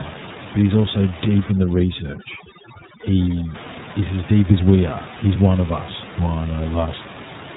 but he's also deep in the research. He is as deep as we are. He's one of us, one of us.